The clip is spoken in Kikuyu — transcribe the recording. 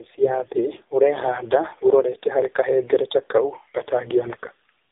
ya thĩ . ũrehanda ũrorete harĩ kahengereta kau gatangĩoneka.